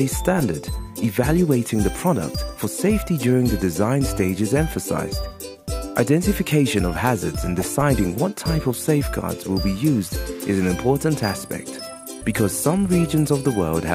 standard, evaluating the product for safety during the design stage is emphasized. Identification of hazards and deciding what type of safeguards will be used is an important aspect because some regions of the world have